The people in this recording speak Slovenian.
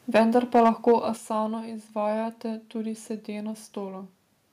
Vendar pa lahko asano izvajate tudi sede na stolu.